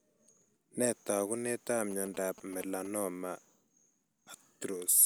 Nee taakunetab myondap Melanoma